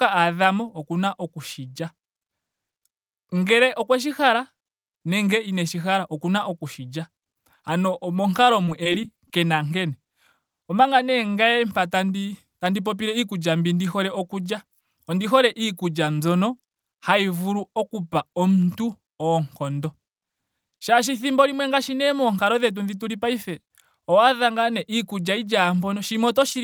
aadhamo okuna oshi lya. Ngele okweshi hala nenge ineshi hala. okuna okushi lya. Ano omonkalo mu eli kena nkene. Omanga nee ngame mpa tandi popile iikulya mbi ndi hole okulya. ondi hole iikulya mbyono hayi vulu okupa omuntu oonkondo. Shaashi ethimbo limwe ngaashi nee moonkalo dhetu mu tuli ngaashingeyi. oho adha ngaa nee iikulya yili ashike mpono. shimwe otoshi